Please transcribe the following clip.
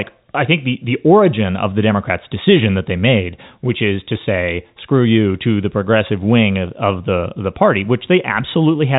I think the, the origin of the Democrats' decision that they made, which is to say, screw you to the progressive wing of, of the, the party, which they absolutely have